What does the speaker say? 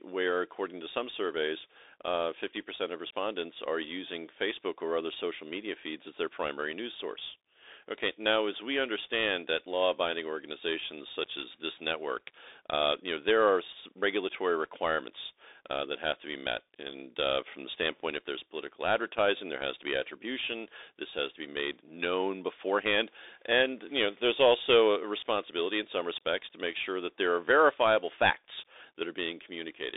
where, according to some surveys, 50% uh, of respondents are using Facebook or other social media feeds as their primary news source. Okay, now as we understand that law-abiding organizations such as this network, uh, you know, there are regulatory requirements uh, that have to be met. And uh, from the standpoint, if there's political advertising, there has to be attribution. This has to be made known beforehand. And you know, there's also a responsibility in some respects to make sure that there are verifiable facts that are being communicated.